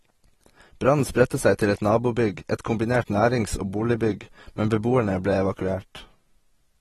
Brannen spredte seg til et nabobygg, et kombinert nærings- og boligbygg, men beboerne ble evakuert.